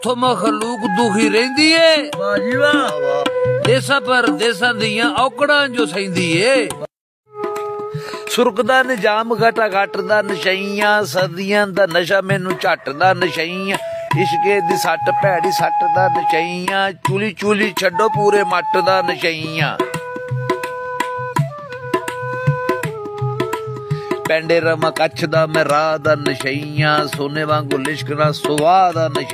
ਮਖਲੂਕ ਦੁਖੀ ਰਹਿੰਦੀ ਏ ਵਾਹ ਜੀ ਵਾਹ ਦੇਸਾਂ ਪਰ ਦੇਸਾਂ ਦੀਆਂ ਔਕੜਾਂ ਜੋ ਸੈਂਦੀ ਏ ਸੁਰਗਦਾ ਨਿਜ਼ਾਮ ਘਟਾ ਘਟਦਾ ਨਸ਼ਈਆਂ ਸਦੀਆਂ ਦਾ ਨਸ਼ਾ ਮੈਨੂੰ ਛੱਟਦਾ ਨਸ਼ਈਆਂ ਇਸ਼ਕੇ ਦੀ ਸੱਟ ਭੈੜੀ ਸੱਟ ਦਾ ਨਸ਼ਈਆਂ ਚੂਲੀ ਚੂਲੀ ਛੱਡੋ ਪੂਰੇ ਮੱਟ ਦਾ ਨਸ਼ਈਆਂ ਪੈਂਡੇ ਰਮ ਕੱਛ ਦਾ ਮੈਂ ਰਾਹ ਦਾ ਨਸ਼ਈਆਂ ਸੋਨੇ ਵਾਂਗੂ ਲਿਸ਼ਕਣਾ ਸੁਆਹ ਦਾ